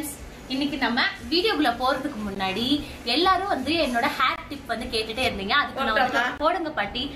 இன்னைக்கு நம்ம வீடியோக்குள்ள போறதுக்கு முன்னாடி எல்லாரும் வந்து என்னோட ஹேர் டிப் வந்து கேட்டுட்டே இருந்தீங்க அதுக்கு நான் போடுங்க பாட்டி